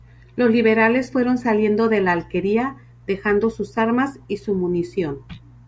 Los liberales fueron saliendo de la alquería, dejando sus armas y su munición.